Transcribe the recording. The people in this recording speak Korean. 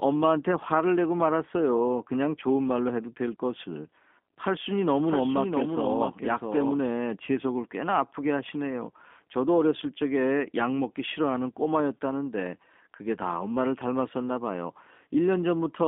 엄마한테 화를 내고 말았어요. 그냥 좋은 말로 해도 될 것을. 팔순이 넘은 엄마께서 약 때문에 제석을 꽤나 아프게 하시네요. 저도 어렸을 적에 약 먹기 싫어하는 꼬마였다는데 그게 다 엄마를 닮았었나 봐요. 1년 전부터